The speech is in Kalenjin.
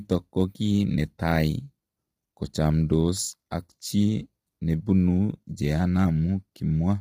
Nitok ko ki netai kochamdoos ak chii nepinu jehanamu kimwa